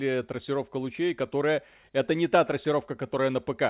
или трассировка лучей, которая... Это не та трассировка, которая на ПК,